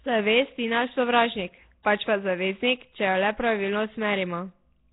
Zavest ni naš sovražnik, pač pa zaveznik, če jo le pravilno usmerimo.